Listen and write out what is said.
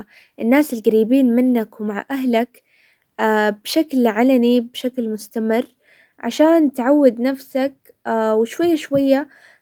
الناس القريبين منك ومع اهلك بشكل علني، بشكل مستمر، عشان تعود نفسك وشوية شوية